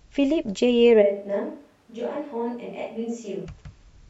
Philip Jeyaretnam Joan Hon and Edwin Siew